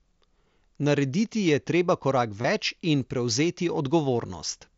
Narediti je treba korak več in prevzeti odgovornost.